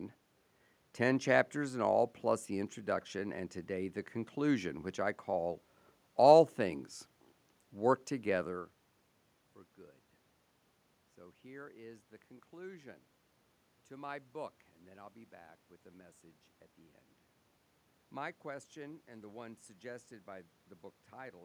10 chapters in all, plus the introduction, and today the conclusion, which I call All Things Work Together for Good. So here is the conclusion to my book, and then I'll be back with a message at the end. My question, and the one suggested by the book title,